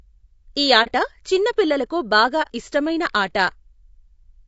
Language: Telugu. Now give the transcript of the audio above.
ఈ ఆట చిన్న పిల్లలకు బాగా ఇష్టమైన ఆట.